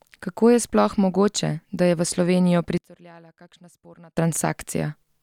Kako je sploh mogoče, da je v Slovenijo pricurljala kakšna sporna transakcija?